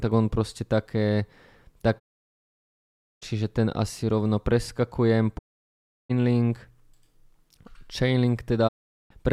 tak on proste také, také čiže ten asi rovno preskakujem, Chainlink. Chainlink teda